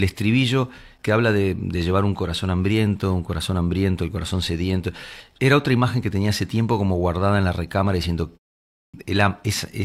estribillo que habla de, llevar un corazón hambriento, un corazón hambriento, el corazón sediento, era otra imagen que tenía hace tiempo como guardada en la recámara diciendo,